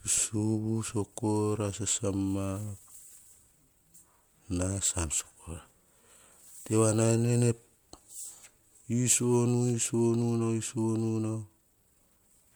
susuvu sa kora, noma nas an sa kora. Te wna ene iso nu iso na nau,